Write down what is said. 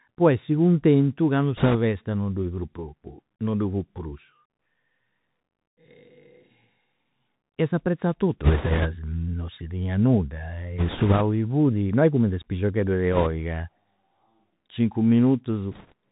po essi cuntentu candu sa festa non ddoi fut prusu. e s'aprezat totu poita ca non si tenia nudda e su pagu chi fut non est cumenti cumenti a is piciocheddus de oi ca cincu minutus.